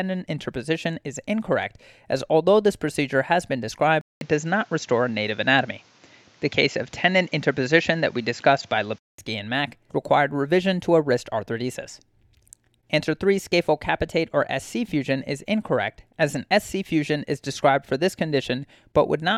tendon interposition is incorrect, as although this procedure has been described, it does not restore native anatomy. The case of tendon interposition that we discussed by Lipinski and Mack required revision to a wrist arthrodesis. Answer 3, scaphocapitate or SC fusion is incorrect, as an SC fusion is described for this condition but would not